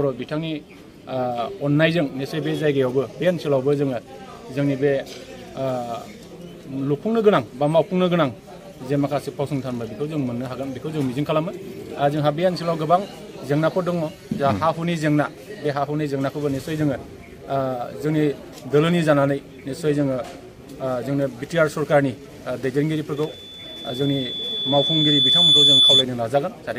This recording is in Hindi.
बर' बिथांनि अननायजों निश्चय बे जायगायावबो बे ओनसोलावबो जोङो जोंनि बे लुफुंनो गोनां बा मावफुंनो गोनां जे माखासे फसंथानफोर बेखौ जों मोननो हागोन बेखौ जों मिजिं खालामो आरो जोंहा बे ओनसोलाव गोबां जेंनाफोर दङ जा हा हुनि जेंना बे हा हुनि जेंनाखौबो निश्चय जोङो जोंनि दोलोनि जानानै निश्चय जोङो जोंनो बिटिआर सरकारनि दैदेनगिरिफोरखौ जोंनि मावफुंगिरि बिथांमोनखौ जों खावलायनो नाजागोन जाहाथे